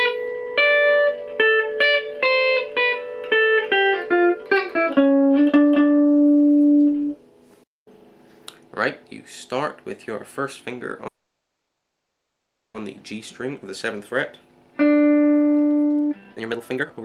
start with your first finger on the G string of the 7th fret, then your middle finger over